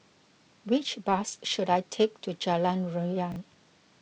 which bus should I take to Jalan Ria